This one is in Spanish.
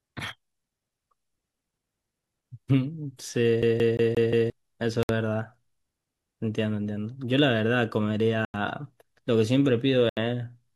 Mm, Sí, eso es verdad. Entiendo, entiendo. Yo la verdad comería, lo que siempre pido es